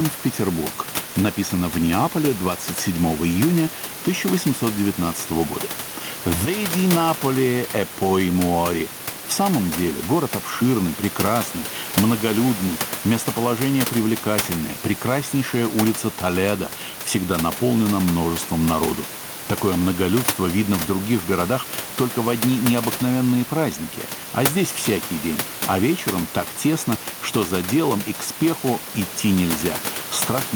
в Петербург» написано в Неаполе 27 июня 1819 года. «Веди Наполе e poi muori» В самом деле, город обширный, прекрасный, многолюдный, местоположение привлекательное, прекраснейшая улица Толедо всегда наполнена множеством народу. Такое многолюдство видно в других городах только в одни необыкновенные праздники, а здесь всякий день, а вечером так тесно, что за делом и к спеху идти нельзя. Страшный